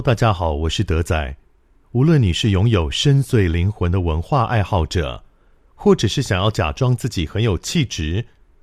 大家好，我是德仔。无论你是拥有深邃灵魂的文化爱好者，或者是想要假装自己很有气质，